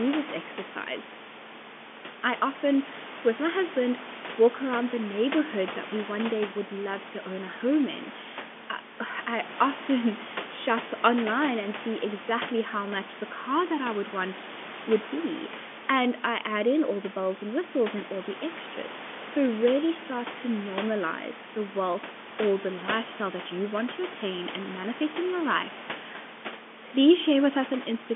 this exercise. I often, with my husband, walk around the neighborhoods that we one day would love to own a home in. I, often shop online and see exactly how much the car that I would want would be. And I add in all the bells and whistles and all the extras. So, really start to normalize the wealth or the lifestyle that you want to attain and manifest in your life. Please share with us on